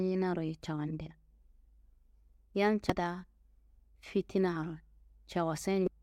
soninaro ye cawandi, yamca daa fitinaro cawasei